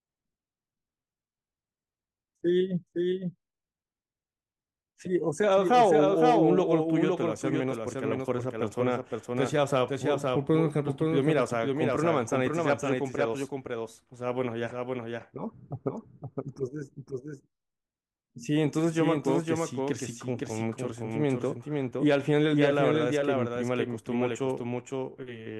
Sí, sí, o sea, ajá, o, o un logro tuyo te lo hacían menos porque a lo mejor esa persona te decía, o sea, por, por poner un ejemplo estúpido, mira, o sea, compré una manzana y te decía, ah, pues yo compré dos. O sea, bueno, ya, ¿no? Sí, entonces yo me acuerdo que sí crecí como con mucho resentimiento y al final del día la verdad es que a mi prima le costó mucho